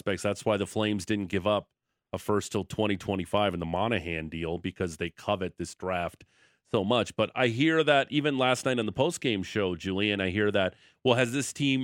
That's why the Flames didn't give up a first till 2025 in the Monahan deal because they covet this draft so much. But I hear that even last night on the post game show, Julian, I hear that well, has this team